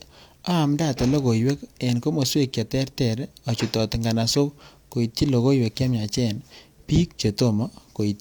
koitchi piik